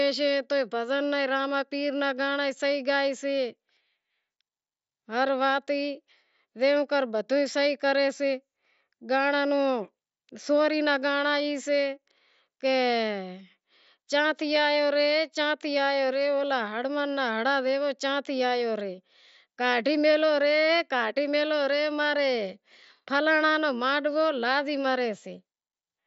کاہیسے تو راماپیر را بھجن گائیسے ہر وات جیوو کر بدہو ئی صحیح کریسے، سوری ناں گائیسے کہ چاں تھی آیو رے چاں تھی آیو رے اولا ہڑومان ناں ہڑاں زو چاں تھی آیو رے کاڈھی میلہو رے کاڈھی میلہو رے ماں رے فلانڑاں نو مانڈوو لازی مارے سے